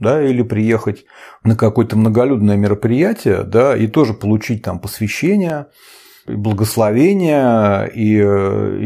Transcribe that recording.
да, или приехать на какое-то многолюдное мероприятие, да, и тоже получить там посвящение, и благословение, и, э,